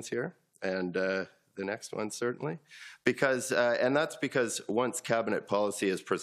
here. And uh, the next one, certainly. Because, uh, and that's because once cabinet policy is